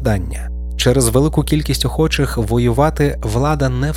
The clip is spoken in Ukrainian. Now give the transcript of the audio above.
завдання. Через велику кількість охочих воювати влада не